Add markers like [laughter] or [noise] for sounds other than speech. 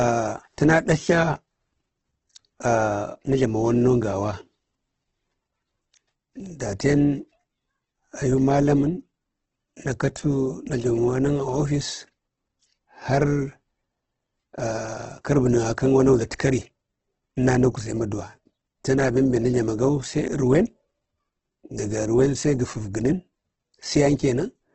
[hesitation] təna ɗatltla nə jlamə wanunon gawa. Daten ayu malamən na katu najlə wanan a ofis, har [hesitation] kəbənəda kak wana datkari, əna nagwze i maduwa. Təna bembe nə jlamaga sai ərwen, daga ərwen sai gəfək vənən-siyan kenan,